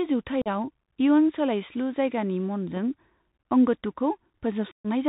जौथाइयाव इयुन सोलायस्लु जायगानि मन'जों अंगटूखौ फोजोबस्रांनाय